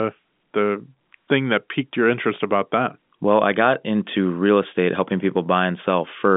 the thing that piqued your interest about that? Well, I got into real estate, helping people buy and sell